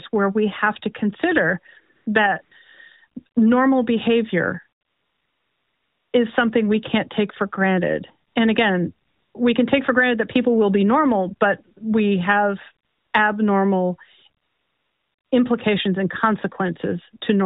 where we have to consider that normal behavior is something we can't take for granted. And again, we can take for granted that people will be normal, but we have abnormal implications and consequences to